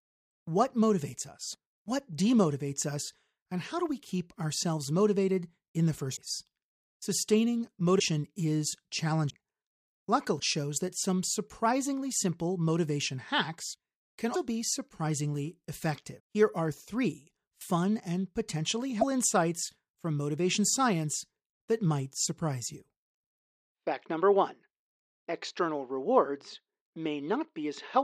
What motivates us? What demotivates us? And how do we keep ourselves motivated in the first place? Sustaining motivation is challenging. Luckily, shows that some surprisingly simple motivation hacks can be surprisingly effective. Here are three fun and potentially helpful insights from motivation science that might surprise you. Fact number one external rewards may not be as